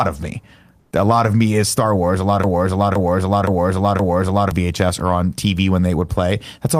of me. A lot of me is Star Wars. A lot of VHS or on TV when they would play. That's all